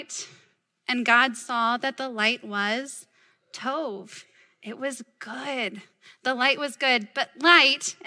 And God saw that the light was Tov. It was good. The light was good. But light,